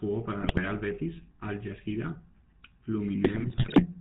jugó para el Real Betis, Al-Jazira, Fluminense